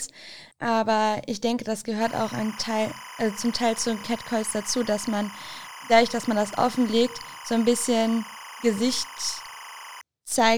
Aber ich denke, das gehört auch ein Teil, also zum Teil zu den Catcalls dazu, dass man, dadurch, dass man das offenlegt, so ein bisschen Gesicht zeigt,